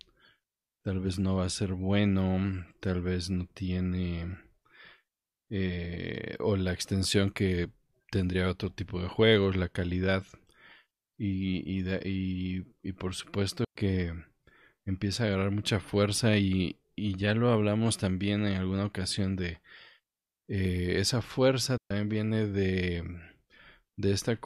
tal vez no va a ser bueno, tal vez no tiene eh, o la extensión que tendría otro tipo de juegos, la calidad y, por supuesto que empieza a agarrar mucha fuerza y, y ya lo hablamos también en alguna ocasión de eh, esa fuerza también viene de, de esta